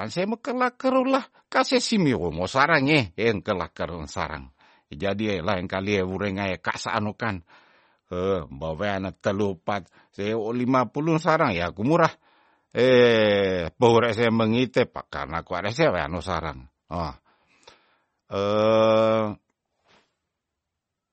semekela kerola kase simiwo mosarangeh engkelah karuung sarang jadi eh laeng kali eh wure ngaya kasa anokan heh baweane telupat sea olima puluh sarang yah kumurah he peure se mengite pakarna kwa reseweano sarang hoh